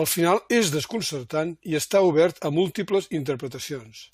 El final és desconcertant i està obert a múltiples interpretacions.